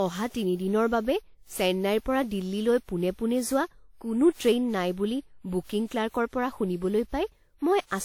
অহা তিনি দিনৰ বাবে চেন্নাইৰ পৰা দিল্লীলৈ পোনে পোনে যোৱা কোনো ট্ৰেইন নাই বুলি বুকিং ক্লাৰ্কৰ পৰা শুনিবলৈ পাই মই